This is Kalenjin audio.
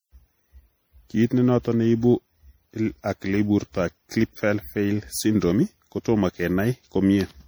Kiit nenoton neiibu ak eleburtoo Klippel Feil syndrome kotoma kenai komyee